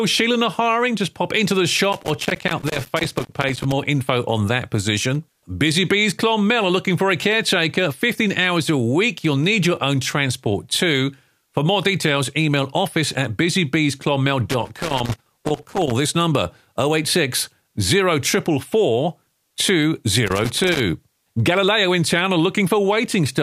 Kilsheelan are hiring. Just pop into the shop or check out their Facebook page for more info on that position. Busy Bees Clonmel are looking for a caretaker, 15 hours a week. You'll need your own transport too. For more details, email office at busybeesclonmel.com or call this number 086 0444 202. Galileo in town are looking for waiting